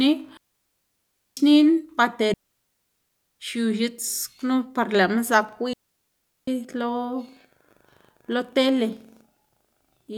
xnina bateriy xiu x̱its knu par lëꞌma zak gwiy lo lo tele